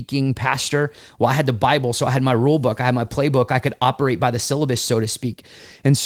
speaking pastor, well, I had the Bible, so I had my rule book, I had my playbook, I could operate by the syllabus, so to speak. And